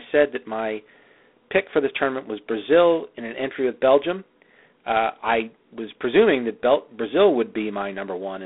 said that my pick for this tournament was Brazil in an entry with Belgium. Uh, I was presuming that Bel- Brazil would be my number one